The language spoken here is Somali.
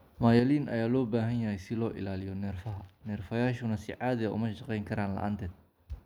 Myelin ayaa loo baahan yahay si loo ilaaliyo neerfaha, neerfayaashuna si caadi ah uma shaqeyn karaan la'aanteed.